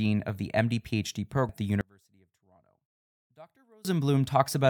dean of the MD PhD program at the University of Toronto. Dr. Rosenblum talks about